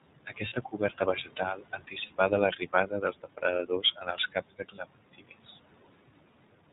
Aquesta coberta vegetal anticipada l'arribada dels depredadors en els camps de clementiners.